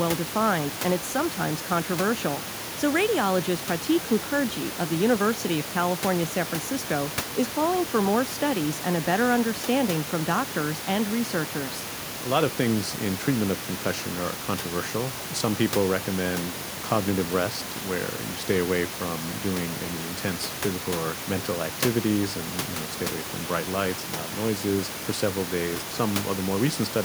well defined, and it's sometimes controversial. So, radiologist Pratik Mukherjee of the University of California, San Francisco is calling for more studies and a better understanding from doctors and researchers. A lot of things in treatment of concussion are controversial. Some people recommend cognitive rest, where you stay away from doing any intense physical or mental activities and, you know, stay away from bright lights and loud noises for several days. Some of the more recent